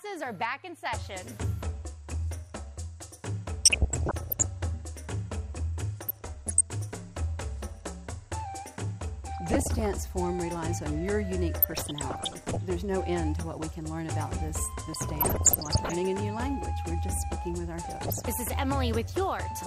are back in session. This dance form relies on your unique personality. There's no end to what we can learn about this, this dance, like learning a new language. We're just speaking with our hips. This is Emily with your